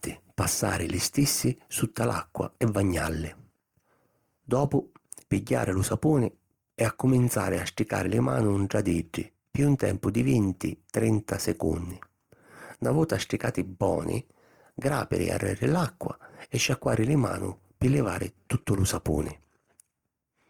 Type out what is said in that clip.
passari li stissi sutta l’acqua e vagnalli. Dopu, pigghiari lu sapuni e accuminzari a stricari li manu ntra d’iddi pi un tempu di vinti - trenta secunni. Na vota stricati boni, gràpiri arreri l’acqua e sciacquari li manu pi livari tuttu lu sapuni.